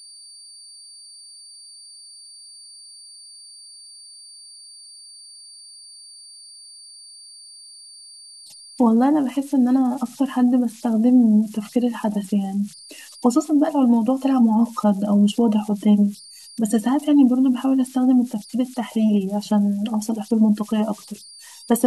والله انا بحس ان انا اكتر حد بستخدم التفكير الحدسي يعني خصوصا بقى لو الموضوع طلع معقد او مش واضح قدامي بس ساعات يعني برضه بحاول استخدم التفكير التحليلي عشان اوصل لحلول منطقية اكتر بس